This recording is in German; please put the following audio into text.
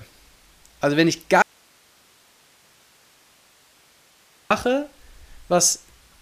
also wenn ich gar mache, was,